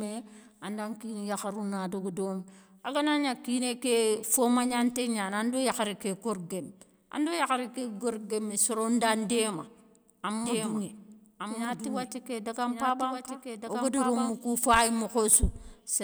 an dan kine yakharou na daga domé. A ga na gna kiné ké fo manianté niane, an do yakharé ké kore guéme, an do yakharé ké ga kori guéme soro nda déma an ma douŋé, i na ti wathie ké dague an paban ka. Wo guéde rémou kou faye mokho sou, séré